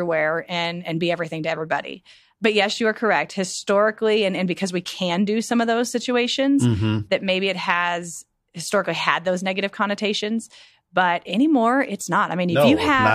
everywhere and and be everything to everybody. But yes, you are correct. Historically, and, and because we can do some of those situations, mm-hmm. that maybe it has historically had those negative connotations. But anymore, it's not. I mean, if no, you have